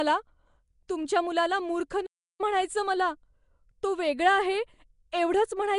मला. तुमच्या मुलाला मूर्ख म्हणायचं मला. तो वेगळा आहे एवढंच म्हणायचं